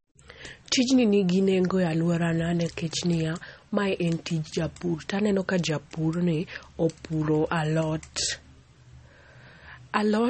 Tijni nigi nengo e aluorana nikech niya, mae en tij japur. To aneno ka japurni opuro alot. Alot